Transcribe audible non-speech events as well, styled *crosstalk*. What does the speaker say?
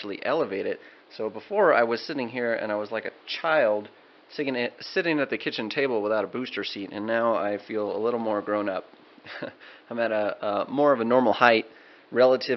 actually elevate it. So before I was sitting here and I was like a child sitting, sitting at the kitchen table without a booster seat. And now I feel a little more grown up. *laughs* I'm at a, a more of a normal height relative